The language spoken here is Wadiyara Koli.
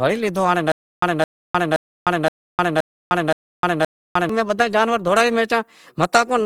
وڑے لیدہو آوے بدہا ئی جانور موں دہوڑائے لیا، متاں کو